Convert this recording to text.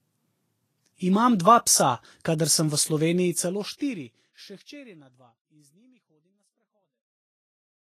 Imam dva psa, kadar sem v Sloveniji, celo štiri, še hčerina dva, in z njimi hodim na sprehode.